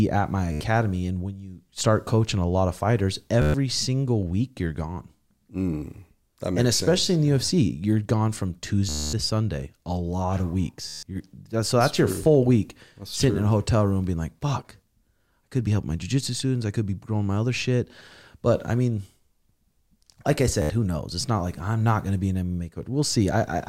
at my academy. And when you start coaching a lot of fighters, every single week you're gone. Mm, and especially sense. in the UFC, you're gone from Tuesday to Sunday, a lot of weeks. You're, so that's, that's your full week that's sitting true. in a hotel room being like, fuck, I could be helping my jujitsu students. I could be growing my other shit. But I mean, like I said, who knows? It's not like I'm not going to be an MMA coach. We'll see. I, I,